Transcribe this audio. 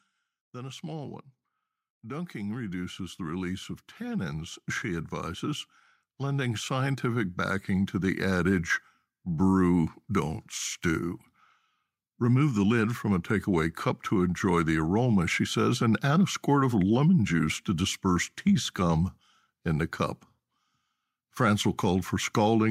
than a small one. Dunking reduces the release of tannins, she advises, lending scientific backing to the adage, brew, don't stew. Remove the lid from a takeaway cup to enjoy the aroma, she says, and add a squirt of lemon juice to disperse tea scum in the cup. Francl called for scalding